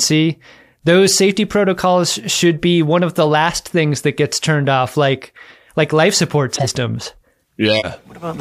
those safety protocols should be one of the last things that gets turned off, like like life support systems. Yeah. What about